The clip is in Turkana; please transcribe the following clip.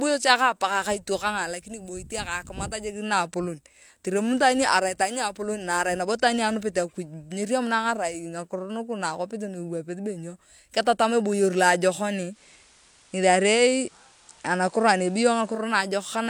nikaneni atamar alothi ni ka ati tolot nabo nikaneni kongina ngethi eyei ibere be ethukuku ejok ibere be ekaru lokitet ama ekaru lokitetet arai ibere niajokon sana alotooma eboyor kosi kotere akwaar ngina mam ibere iber be ekanisa kila ekanitha akwaar ngina isherekeyarit ilipio iimbaite ngitunga alakara kerai esherehe iwakinio lokanithai kilipa ngitunga mam itwaan imiekini be sijui beee tamar beee kwai akwaar ngina teni be kikesheyenao itwaan